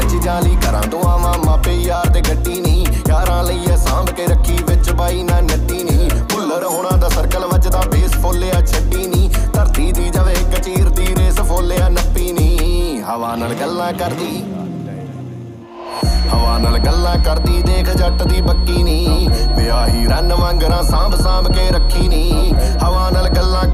ਚੀਜ਼ਾਂ ਜਾਲੀ ਕਰਾਂ ਦੁਆਵਾਂ ਮਾਪੇ ਯਾਰ ਤੇ ਗੱਡੀ ਨੀ ਯਾਰਾਂ ਲਈ ਐ ਸਾਂਭ ਕੇ ਰੱਖੀ ਕਰਦੀ ਹਵਾ ਨਾਲ ਗੱਲਾਂ ਕਰਦੀ ਦੇਖ ਜੱਟ ਦੀ ਬੱਕੀ ਨੀ ਵਿਆਹੀ ਰੰਨ ਵਾਂਗਰਾ ਸਾਂਭ ਸਾਂਭ ਕੇ ਰੱਖੀ ਨੀ ਹਵਾ ਨਾਲ ਗੱਲਾਂ